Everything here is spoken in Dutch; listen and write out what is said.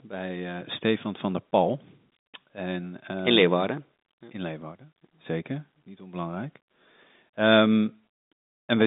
bij eh, Stefan van der Pal. En, ehm, in Leeuwarden. In Leeuwarden, zeker. Niet onbelangrijk. Ehm, en we